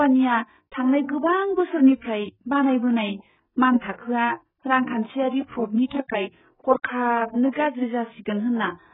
कम्पानिया थांनाय गोबां बोसोरनिफ्राय बानायबोनाय मानथाखोआ रांखान्थियारि फ्र'डनि थाखाय हरखाबनो गाज्रि जासिगोन होन्ना